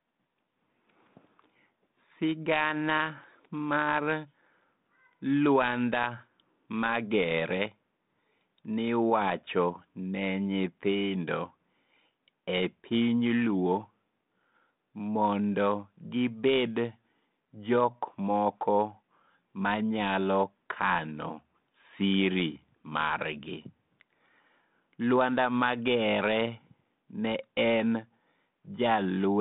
Sigana mar Luanda Magere ni wachone nyithindo e piny luo mondo gibed jok moko manyalo kano siri margi, Luanda Magere ne en jalueny